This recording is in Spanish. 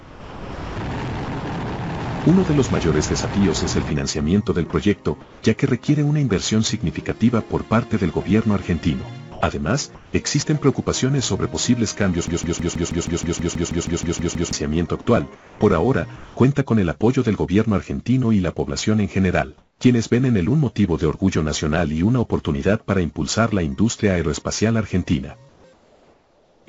Uno de los mayores desafíos es el financiamiento del proyecto, ya que requiere una inversión significativa por parte del gobierno argentino. Además, existen preocupaciones sobre posibles cambios financiamiento actual. Por ahora, cuenta con el apoyo del gobierno argentino y la población en general, quienes ven en él un motivo de orgullo nacional y una oportunidad para impulsar la industria aeroespacial argentina.